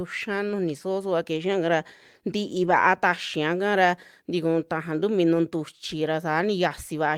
yiuxa nujuni sosuva keje xia kaara nti'i vaa taxiaka ra ntikuu tajantu minu ntuchi ra saa ni xiasii vaa